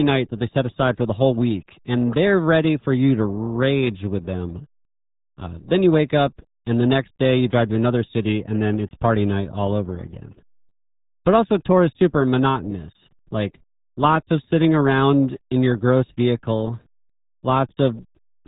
night that they set aside for the whole week, and they're ready for you to rage with them. Uh, then you wake up, and the next day you drive to another city, and then it's party night all over again. But also, tour is super monotonous. Like lots of sitting around in your gross vehicle, lots of